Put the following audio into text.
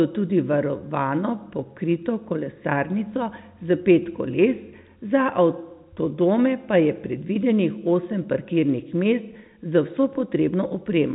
tudi varovano pokrito kolesarnico za pet koles, za avtodome pa je predvidenih osem parkirnih mest z vso potrebno opremo.